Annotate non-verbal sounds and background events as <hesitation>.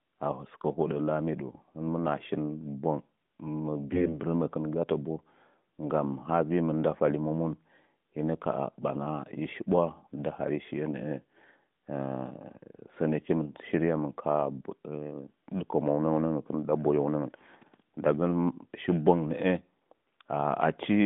asɨkə hodə lamiɗə hɨnɨm naha shin bwang mɨ vii bɨrəm aƙin gatə bo nggani haa vimɨn nda vali mwamon ka ɓana ishiɓwa hari shiye nə'ə <hesitation> sənəchimɨn shiryan mɨn dɨkə məunəngən nda boyen ndagən shin bwang nə'ə achi